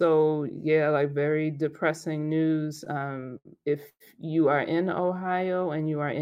So, yeah, like very depressing news. Um, if you are in Ohio and you are